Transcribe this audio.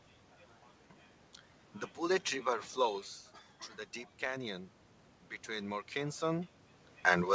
The Buller River flows through the deep canyon between Murchison and